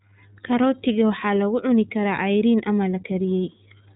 Karootiga waxaa lagu cuni karaa cayriin ama la kariyey.